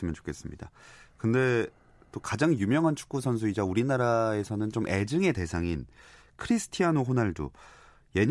좋겠습니다. 근데 또 가장 유명한 축구 선수이자 우리나라에서는 좀 애증의 대상인 크리스티아노 호날두